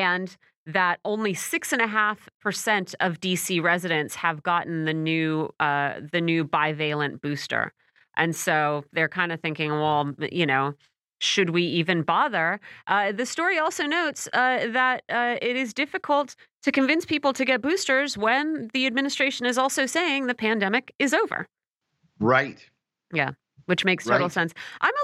and that only six and a half percent of DC residents have gotten the new uh, the new bivalent booster, and so they're kind of thinking, well, you know, should we even bother? Uh, the story also notes uh, that uh, it is difficult to convince people to get boosters when the administration is also saying the pandemic is over. Right. Yeah. Which makes total right. sense. I'm a